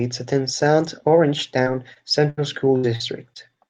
attend South Orangetown Central School District.